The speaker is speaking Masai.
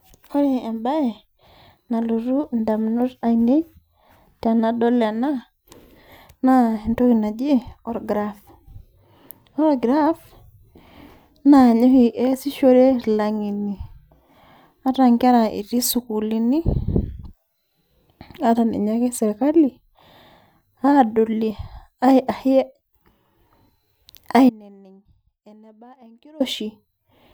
Ore ebae, nalotu indamunot ainei, tenadol ena, naa entoki naji or graph. Ore or graph, naa ninye oshi easishore ilang'eni, ata nkera etii sukuulini, ata ninye ake serkali, adolie enkiroshi,